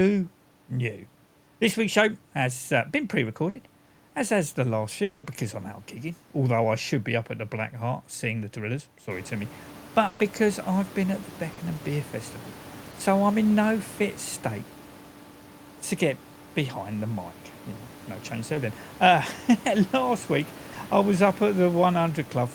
Who knew? This week's show has uh, been pre recorded, as has the last few, because I'm out gigging, although I should be up at the Black Heart seeing the Drillers, sorry Timmy, but because I've been at the Beckenham Beer Festival. So I'm in no fit state to get behind the mic. You know, no change there then. Uh, last week, I was up at the 100 Club